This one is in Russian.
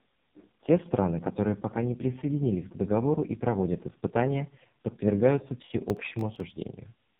Те страны, которые пока не присоединились к Договору и проводят испытания, подвергаются всеобщему осуждению.